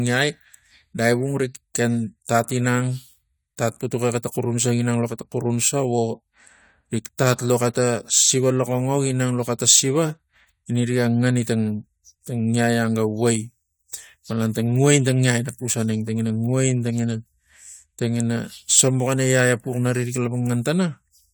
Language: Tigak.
ngiai. Daivung rik ken tat ginang tat putiki ta xeta xurunusa ginang lo xeta siva ina riga ngani tang tang ngial ang ga vali malan tana to ngui ina tang ngiainak xus aneng tangina ngui tangina sombucana ngiai nari nga xalapang ngan tana